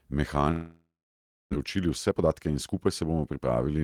Mehaniki preučili vse podatke in skupaj se bomo pripravili